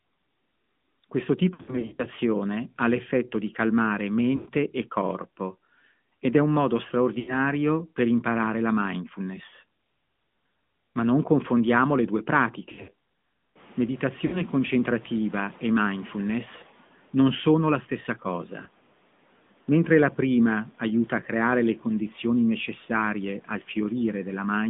Questo tipo di meditazione ha l'effetto di calmare mente e corpo ed è un modo straordinario per imparare la mindfulness. Ma non confondiamo le due pratiche, Meditazione concentrativa e mindfulness non sono la stessa cosa. Mentre la prima aiuta a creare le condizioni necessarie al fiorire della